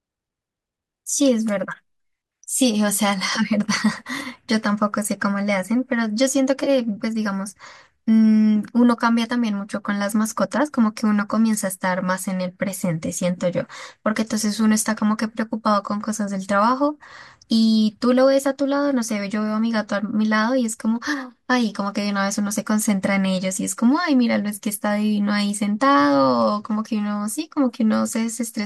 sí, es verdad. Sí, o sea, la verdad, yo tampoco sé cómo le hacen, pero yo siento que, pues digamos, mm, uno cambia también mucho con las mascotas, como que uno comienza a estar más en el presente, siento yo, porque entonces uno está como que preocupado con cosas del trabajo y tú lo ves a tu lado, no sé, yo veo a mi gato a mi lado y es como, ¡ah! ay, como que de una vez uno se concentra en ellos y es como, ay, míralo, es que está divino ahí sentado, o como que uno, sí, como que uno se desestresa